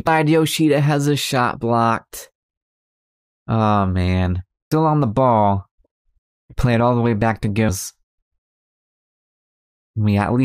plays inside. Yoshida has his shot blocked. Oh, man. still on the ball. play it all the way back to Gomez. We at